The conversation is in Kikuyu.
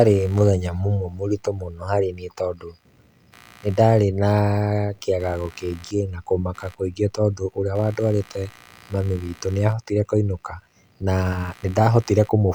warĩ mũthenya ũmwe mũritũ harĩ niĩ tondũ nĩ ndarĩ na kĩagago kĩingĩ na kũmaka kũingĩ tondũ ũria wandũarĩte, mami witũ nĩ ahotire kũinũka na nĩ ndahotire